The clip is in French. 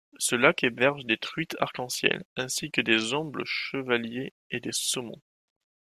Ce lac héberge des truites arc-en-ciel ainsi que des ombles chevalier et des saumons.